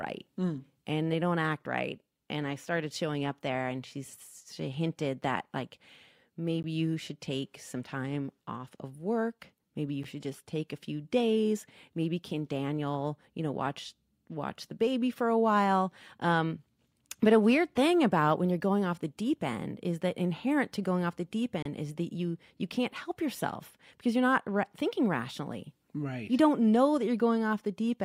right mm. and they don't act right. And I started showing up there, and she, she hinted that, like, maybe you should take some time off of work. Maybe you should just take a few days. Maybe can Daniel, you know, watch watch the baby for a while. Um, but a weird thing about when you're going off the deep end is that inherent to going off the deep end is that you you can't help yourself because you're not ra- thinking rationally. Right. You don't know that you're going off the deep